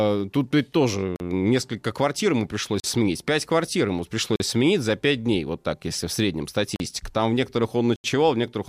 тут ведь тоже несколько квартир ему пришлось сменить. Пять квартир ему пришлось сменить за пять дней, вот так, если в среднем статистика. Там в некоторых он ночевал, в некоторых